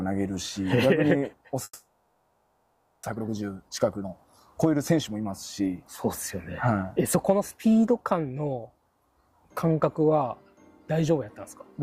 も投げるし、逆に抑160近くの超える選手もいますし。そうっすよね。はい、え、そこのスピード感の感覚は大丈夫やったんですか